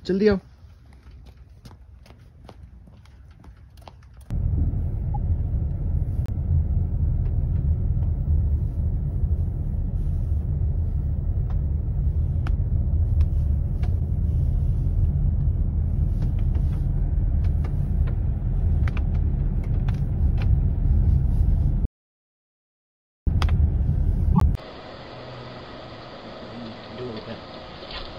जल्दी आओ